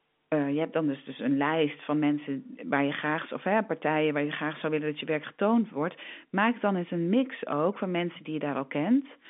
eh, je hebt dan dus, dus een lijst van mensen waar je graag, of hè, partijen waar je graag zou willen dat je werk getoond wordt. Maak dan eens een mix ook van mensen die je daar al kent.